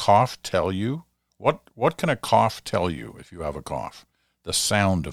cough tell you? What, what can a cough tell you if you have a cough? the sound of